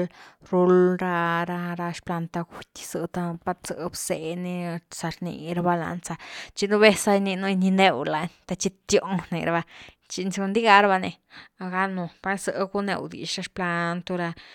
rul ra-ra xplanta guty zë te pat zëbdeñ ni rni rava lani za, chi nú vez za rninu gininewlani te chi tioni rni ra’va chi gundi gá rava ni, ganu val së guneu dix la xplantura